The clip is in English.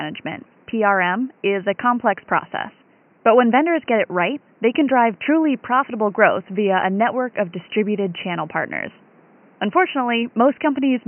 Management, PRM, is a complex process. But when vendors get it right, they can drive truly profitable growth via a network of distributed channel partners. Unfortunately, most companies